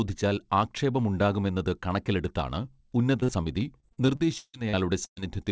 പരിശോധിച്ചാൽ ആക്ഷേപമുണ്ടാകുമെന്നത് കണക്കിലെടുത്താണ് ഉന്നതസമിതി നിർദേശിക്കുന്നയാളുടെ സാന്നിധ്യത്തിൽ